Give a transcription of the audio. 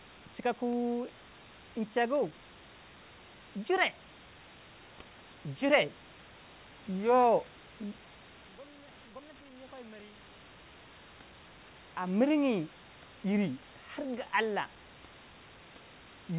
chika ku in chegu jireb yoh harga allah a miningi yiri